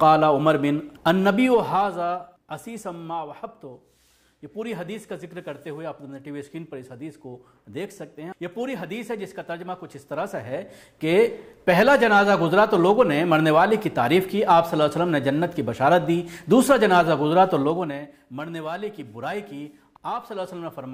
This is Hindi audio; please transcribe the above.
फ़काला उमर बिन व हाजा असी सम्मा वहब तो ये पूरी हदीस का जिक्र करते हुए आप अपने टीवी स्क्रीन पर इस हदीस को देख सकते हैं ये पूरी हदीस है जिसका तर्जमा कुछ इस तरह से है कि पहला जनाजा गुजरा तो लोगों ने मरने वाले की तारीफ़ की आप वसल्लम ने जन्नत की बशारत दी दूसरा जनाजा गुजरा तो लोगों ने मरने वाले की बुराई की आप वसल्लम ने फरमाया